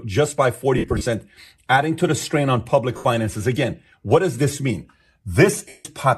just by 40%, adding to the strain on public finances. Again, what does this mean? This is